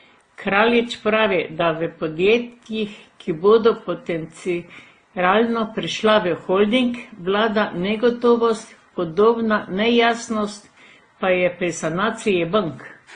Kraljič pravi, da v podjetjih, ki bodo potencialno prišla v holding, vlada negotovost, podobna nejasnost pa je pri sanaciji bank.